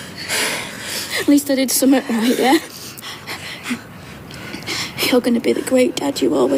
At least I did something right, yeah? You're gonna be the great dad you always